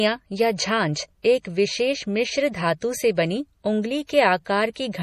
या झांझ एक विशेष मिश्र धातु से बनी उंगली के आकार की